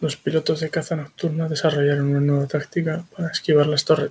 Los pilotos de caza nocturna desarrollaron una nueva táctica para esquivar las torretas.